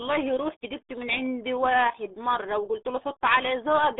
والله رحت جبت من عندي واحد مره وقلت له حط على ذوقك